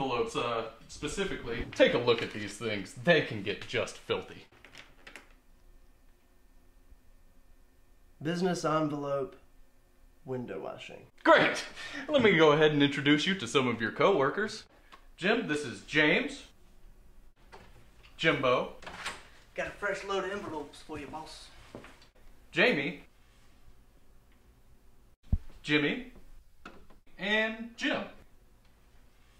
envelopes, uh, specifically. Take a look at these things. They can get just filthy. Business envelope, window washing. Great! Let me go ahead and introduce you to some of your coworkers. Jim, this is James. Jimbo. Got a fresh load of envelopes for you, boss. Jamie. Jimmy. And Jim.